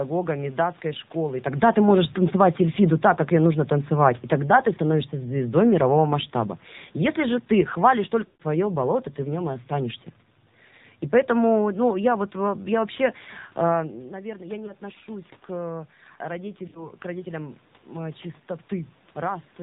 педагогами датской школы, и тогда ты можешь танцевать сельфиду так, как ее нужно танцевать, и тогда ты становишься звездой мирового масштаба. Если же ты хвалишь только свое болото, ты в нем и останешься. И поэтому, ну, я вот, я вообще, э, наверное, я не отношусь к родителю, к родителям э, чистоты расы,